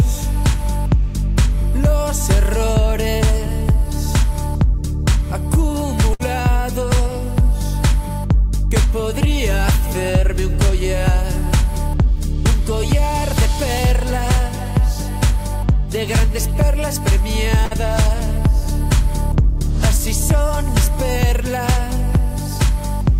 los errores acumulados que podría hacerme un collar collar de perlas, de grandes perlas premiadas. Así son mis perlas,